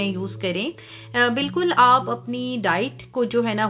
use करें बिल्कुल आप अपनी डाइट को जो है ना